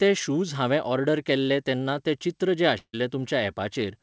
ते शूज हांवें ऑर्डर केल्ले तेन्ना तें चित्र जें आशिल्लें तुमच्या एपाचेर,